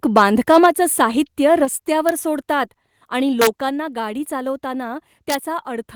बांधकामाचं साहित्य रस्त्यावर सोडतात आणि लोकांना गाडी चालवताना त्याचा अडथळा